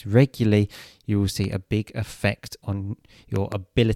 regularly, you will see a big effect on your ability